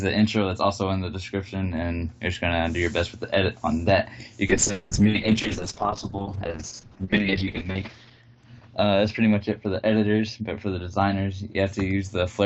the intro that's also in the description, and you're just going to do your best with the edit on that. You can send as many entries as possible, as many as you can make. Uh, that's pretty much it for the editors, but for the designers, you have to use the Flare